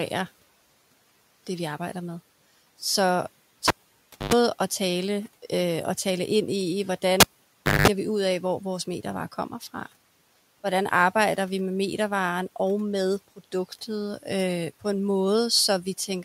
det, vi arbejder med. Så, så både at tale, øh, at tale ind i, hvordan finder vi ud af, hvor vores metervare kommer fra. Hvordan arbejder vi med metervaren og med produktet øh, på en måde, så vi tænker